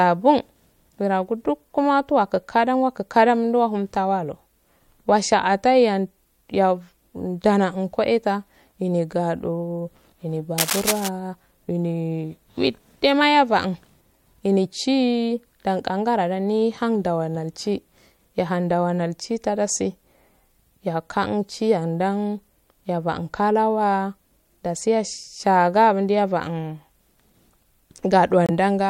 saban eragu ɗduk matu waku kadan woku kaddan doh whun tawalo washa atahiya nddana uh koyita inehh gaɗo ihme babura ineh inneh ebon ihineh chii indan qan qaradan nihanddan wallan chii indan ihundwalla chita dasi yeka un chiyenda yebo uh kalawa dashi esshagan mundi ebo'un gaɗon sanda